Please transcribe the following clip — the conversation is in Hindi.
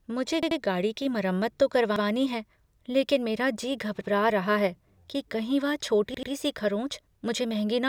मुझे गाड़ी की मरम्मत तो करवानी है लेकिन मेरा जी घबरा रहा है कि कहीं वह छोटी सी खरोंच मुझे महंगी न